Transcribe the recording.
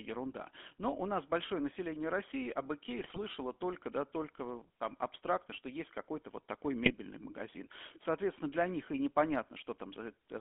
ерунда. Но у нас большое население России об а Икее слышало только, да, только там абстрактно, что есть какой-то вот такой мебельный магазин. Соответственно, для них и непонятно, что там за,